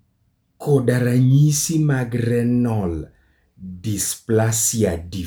koda ranyisi mag Renal dysplasia